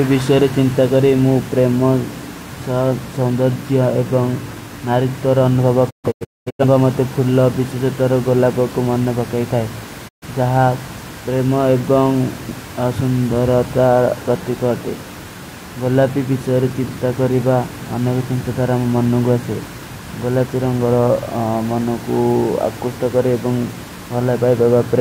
ଵିଶେର ଚିଂତା କରେ, ମୁଝେ ପ୍ରେମା, ସଂଦର୍ଜିଯା ଏବଂ ନାରିତ୍ଵର ଅନ୍ଭଵା କରେ। ଏହୀ ରଂଗ ମତେ ଫୁର୍ଲା ଵିଶେର ତର ଗଲ୍ଲାପା କୋ ମନନେ ବଖେ ହୀ ଥାଈ। ଜହାଁ ପ୍ରେମା ଏବଂ ଅସୁନ୍ଧରତାର ପର୍ତିକର୍ଟେ। ରଂଗ ଗଲ୍ଲାପୀ ଵିଶେର ଚିଂତା କରେ, ମୁଝେ ପ୍ରେମା, ସଂଦର୍ଜିଯା ଏବଂ ନାରିତ୍ଵର